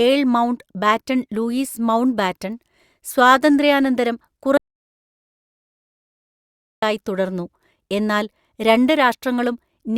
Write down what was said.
Earl Mountbatten Louis Mountbatten, സ്വാതന്ത്ര്യാനന്തരം ജനറലായി തുടർന്നു, എന്നാൽ രണ്ട് രാഷ്ട്രങ്ങളും